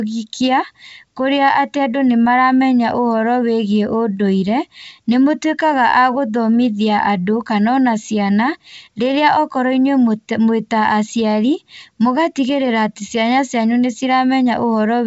kũrĩa atĩ andũ nĩmaramenya ũhoro wĩgiĩ ũndũire, nĩmũtuĩkaga a gũthomithia andũ kana ona ciana, rĩrĩa okorwo inyuĩ mwĩ mwĩta aciari, mũgatigĩrĩra ciana cianyu nĩciramenya ũhoro